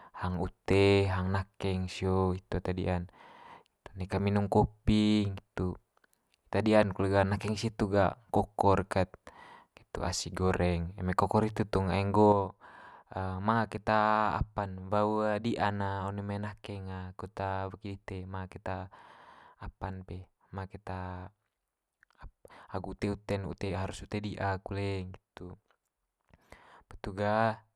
hang ute hang nakeng sio hitu ata di'an. neka inung kopi nggitu, ata di'an kole ga nakeng situ ga kokor kat nggitu asi goreng. Eme kokor hitu tong ai nggo manga keta apa'n wau di'an one mai nakeng kut weki dite ma keta apa'n pe ma keta agu ute ute'n, ute harus ute di'a kole nggitu. itu ga